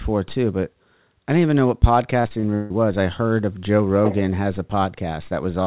before too, but I didn't even know what podcasting really was. I heard of Joe Rogan has a podcast. That was all